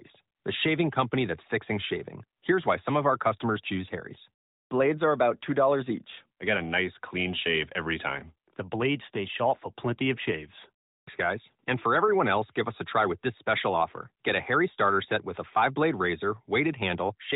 the shaving company that's fixing shaving. Here's why some of our customers choose Harry's. blades are about $2 each. I get a nice, clean shave every time. The blades stay sharp for plenty of shaves. Thanks, guys. And for everyone else, give us a try with this special offer. Get a Harry starter set with a five blade razor, weighted handle, shave